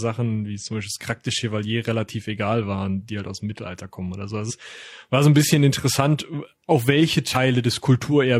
Sachen, wie zum Beispiel das Krakte Chevalier, relativ egal waren, die halt aus dem Mittelalter kommen oder so. Also es war so ein bisschen interessant, auf welche Teile des Kulturerbes